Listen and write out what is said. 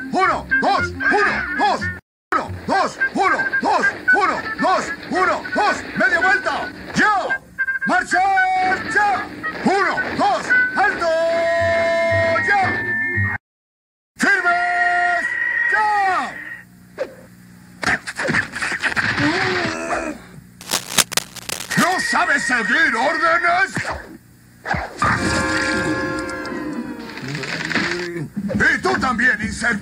uno, dos, uno, dos! ¡Uno, dos, uno, dos, uno, dos, uno, dos! ¡Media vuelta! ¡Ya! ¡Marchen! ¡Ya! ¡Uno, dos, alto! ¡Ya! ¿No sabes seguir órdenes? Y tú también, insecto.